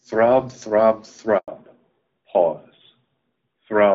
Throb, throb, throb, pause, throb,